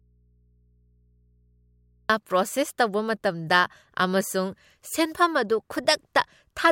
process ꯇꯧꯕ ꯃꯇꯝꯗ, ꯑꯃꯁꯨꯡ ꯁꯦꯟꯐꯝ ꯑꯗꯨ ꯈꯨꯗꯛꯇ